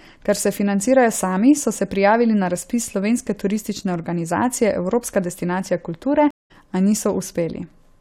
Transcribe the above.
Ker se financirajo sami, so se prijavili na razpis Slovenske turistične organizacije Evropska destinacija kulture, a niso uspeli.